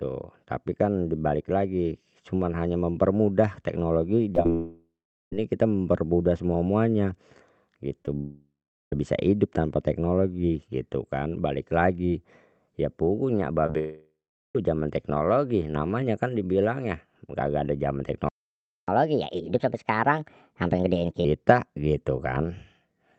gitu tapi kan dibalik lagi cuma hanya mempermudah teknologi jamannya ini kita mempermudah semua muanya gitu bisa hidup tanpa teknologi gitu kan balik lagi ya punya babe zaman teknologi namanya kan dibilangnya kagak ada zaman teknologi ya hidup sampai sekarang sampai ngedein kita gitu kan.